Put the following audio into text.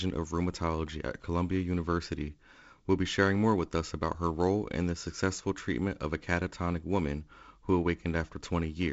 of Rheumatology at Columbia University, will be sharing more with us about her role in the successful treatment of a catatonic woman who awakened after 20